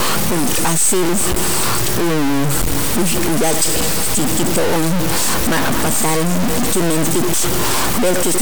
uk'asil u- uyach' ki- kito'on ma' patal kimentik b'el